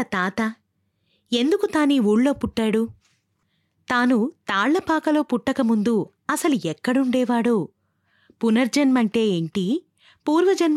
తాత ఎందుకు తానీ ఊళ్ళో పుట్టాడు తాను తాళ్లపాకలో పుట్టకముందు అసలు ఎక్కడుండేవాడో పునర్జన్మంటే ఏంటి పూర్వజన్మంటే